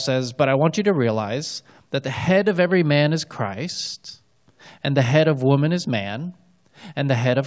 says, But I want you to realize that the head of every man is Christ, and the head of woman is man, and the head of